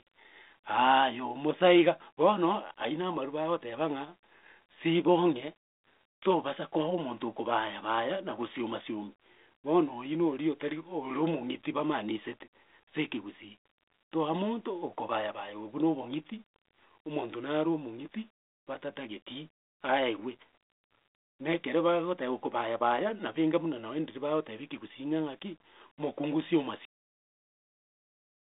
aaaye omosaiga, bono aywo na amarwa bagoteba ng'a, siba ong'e, tobasa koa omonto okobayabaya na gosioma siomi. Bono oywo nori otari ore omong'iti bamaanisete, ase ekegusii, toa monto okobayabaya obwo na obong'iti, omonto naro omong'iti, batatageti, aewe. Na ekere bagoteba okobayabaya, nabo enga buna nonye ndiri bagoteba ekegusii ng'a ng'aki, omokungu siomasiomia bwarugeirwe.